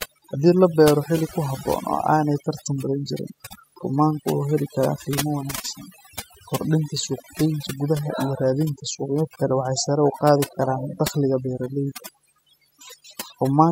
Haddii la beero xilli ku habboon oo aanay tartan badani jirin, rummanku wuxuu heli karaa qiimo wanaagsan. Kordhinta suuq-geynta gudaha iyo raadinta suuqyo kale waxay sare u qaadi karaan dakhliga beeraleyda. Rummanka